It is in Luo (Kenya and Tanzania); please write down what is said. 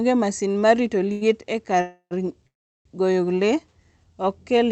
onge masin mar rito liet e kar goyo le, ok kel